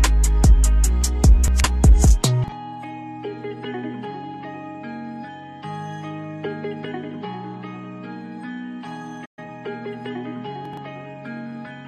thank